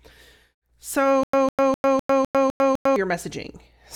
So, your messaging?